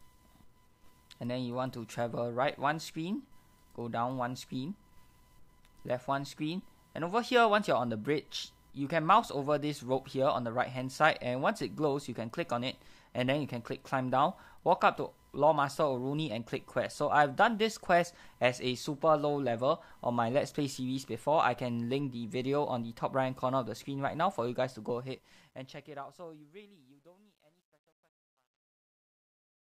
and then you want to travel right one screen, go down one screen, left one screen, and over here, once you're on the bridge, you can mouse over this rope here on the right hand side and once it glows, you can click on it and then you can click climb down, walk up to Lawmaster Rooney and click quest. So I've done this quest as a super low level on my Let's Play series before. I can link the video on the top right corner of the screen right now for you guys to go ahead and check it out. So you really, you don't need any special quest requirements. You don't even need